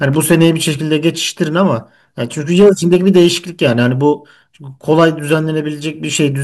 Hani bu seneye bir şekilde geçiştirin ama yani çünkü yıl içindeki bir değişiklik yani. Hani bu kolay düzenlenebilecek bir şey